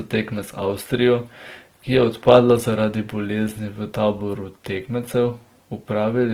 tekme z Avstrijo, ki je odpadla zaradi bolezni v taboru tekmecev, opravili